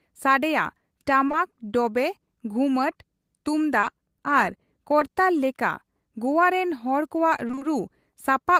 ᱥᱟᱰᱮᱭᱟ ᱴᱟᱢᱟᱠ/ᱰᱚᱵᱮ, ᱜᱷᱩᱢᱚᱴ, ᱛᱩᱢᱫᱟᱜ ᱟᱨ ᱠᱚᱨᱛᱟᱞ ᱞᱮᱠᱟ ᱜᱳᱣᱟ ᱨᱮᱱ ᱦᱚᱲ ᱠᱚᱣᱟᱜ ᱨᱩᱨᱩ ᱥᱟᱯᱟᱵᱽ